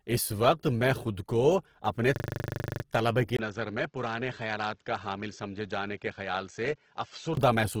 اس وقت میں خود کو اپنے طلبہ کی نظر میں پرانے خیالات کا حامل سمجھے جانے کے خیال سے افسردہ محسوس